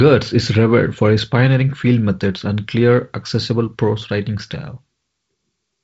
Geertz is revered for his pioneering field methods and clear, accessible prose writing style.